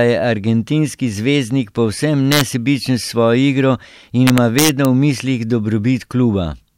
je argentinski zvezdnik povsem nesebičen s svojo igro in ima vedno v mislih dobrobit kluba.